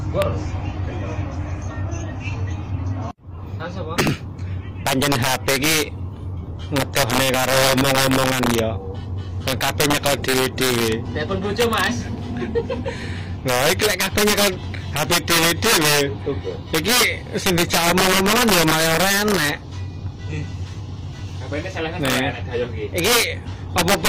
Panjen HP ki ngedohne karo omong-omongan ya. Kabeh nyekel dhewe-dhewe. Telepon bojo, Mas. Nah iki lek kabeh nyekel HP dhewe-dhewe. Iki sing dijak omong-omongan ya malah ora enak. HP ini salahnya enak iki. apa